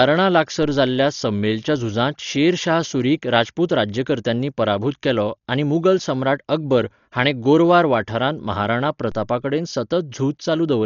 लागसार जाल्ल्या सम्मेलच्या झुजांत शेरशाह सूरीक राजपूत राज्यकर्त्यांनी पराभूत केलो आनी मुगल सम्राट अकबर हाणें गोरवार वाठारांत महाराणा प्रतापा कडेन सतत झूज चालू दवरलें.